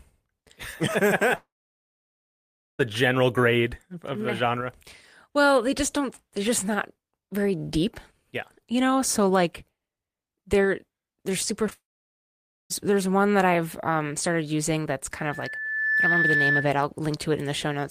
the general grade of the genre. Well, they just don't. They're just not very deep. Yeah. You know, so like, they're they're superficial there's one that I've um, started using that's kind of like I don't remember the name of it. I'll link to it in the show notes,